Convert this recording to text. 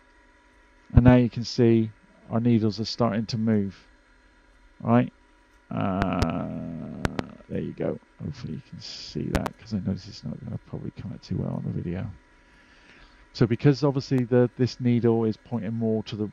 And now you can see our needles are starting to move. right? Uh, there you go. Hopefully you can see that because I this it's not going to probably come out too well on the video. So because obviously the, this needle is pointing more to the